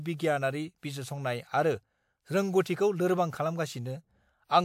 बिगियानारि बिजिरसंनाय आरो रोंग'थिखौ लोरबां खालामगासिनो, आं